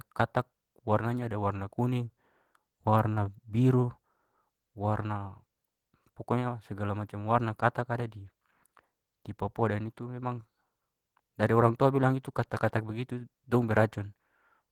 Katak warnanya ada warna kuning, warna biru, warna- pokoknya segala macam warna katak ada di papua. Dan itu memang dari orang tua bilang itu katak-katak begitu dong beracun.